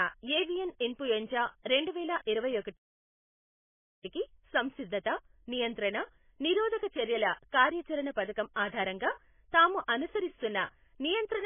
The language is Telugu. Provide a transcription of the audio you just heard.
ఏవియన్ ఇన్ఫూయెన్జా రెండువేల ఇరవై ఒకటికి సంసిద్ధత, నియంత్రణ, నిరోధక చర్యల కార్యాచరణ పథకం ఆధారంగా తాము అనుసరిస్తున్న నియంత్రణ